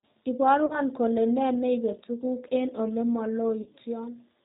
Ibarwon kole ne neipe tuguk eng olemaloityon